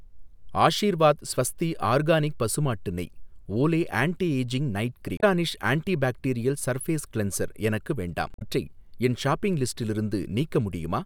Aashirvaad Swasti organic பசுமாட்டு நெய், Olay anti ageing night cream, Astonish antibacterial surface cleanser எனக்கு வேண்டாம் அவற்றை என் ஷாப்பிங் லிஸ்டிலிருந்து நீக்க முடியுமா?